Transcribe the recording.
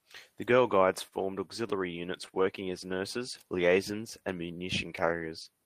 The Girl Guides formed auxiliary units working as nurses, liaisons and munition carriers.